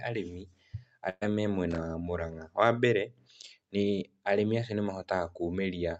arĩmi arĩa marĩ mwena wa Murang'a. Wa mbere, arĩmi acio nĩmahotaga kumĩria